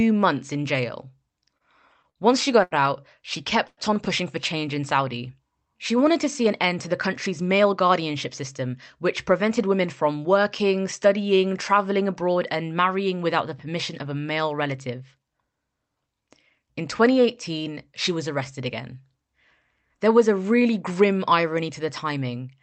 months in jail. Once she got out, she kept on pushing for change in Saudi. She wanted to see an end to the country's male guardianship system, which prevented women from working, studying, travelling abroad, and marrying without the permission of a male relative. In 2018, she was arrested again. There was a really grim irony to the timing.